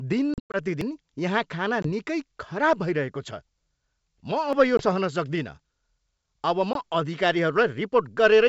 दिनप्रतिदिन यहाँ खाना निकै खराब भइरहेको छ। म अब यो सहन सक्दिनँ । अब म अधिकारीहरूलाई रिपोर्ट गरेरै